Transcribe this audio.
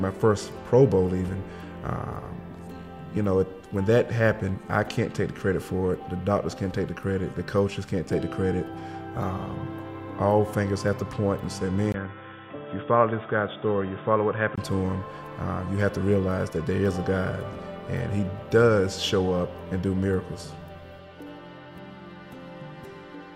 my first Pro Bowl even. Um, you know, when that happened, I can't take the credit for it. The doctors can't take the credit. The coaches can't take the credit. Um, all fingers have to point and say, man, if you follow this guy's story, you follow what happened to him, uh, you have to realize that there is a God and he does show up and do miracles.